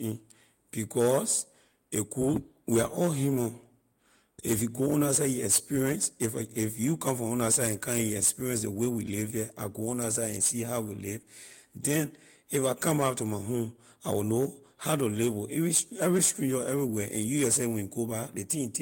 in because a good we are all human if you go on la side you experience if fa- if you come from on la side and come here you experience ley way we live here I go on la side and see how we live then if I come back to my home I know how to live with even every stranger everywhere and you yourself when you go back ley thing you take